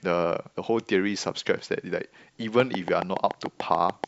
the the whole theory subscribes that like even if you're not up to par